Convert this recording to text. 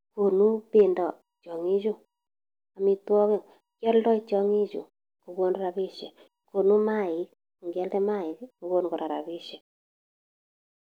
konu bendo tiong'ichu amitwokik, kioldoi tiong'ichu kokon rabishek, konu maik, ng'ialda maik kokonu kora rabishek.